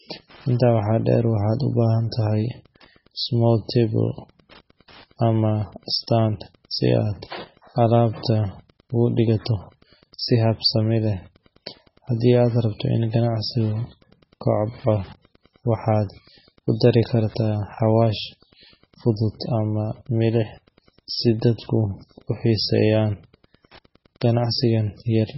Intaa waxaa dheer, waxaad u baahantahay small table ama stand si aad alaabta ugu dhigto si habsami leh. Haddii aad rabto in ganacsigaagu kobco, waxaad ku dari kartaa xawaash fudud ama milix si dadku u xiiseeyaan. Ganacsigan yar